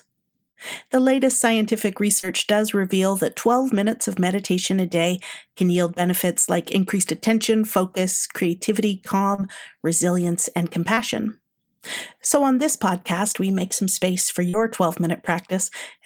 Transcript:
The latest scientific research does reveal that 12 minutes of meditation a day can yield benefits like increased attention, focus, creativity, calm, resilience, and compassion. So, on this podcast, we make some space for your 12 minute practice